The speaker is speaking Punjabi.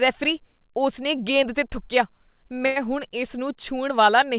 ਰੈਫਰੀ, ਉਸ ਨੇ ਗੇਂਦ 'ਤੇ ਥੁੱਕੀਆ। ਮੈਂ ਹੁਣ ਇਸ ਨੂੰ ਛੂਹਣ ਵਾਲਾ ਨਹੀਂ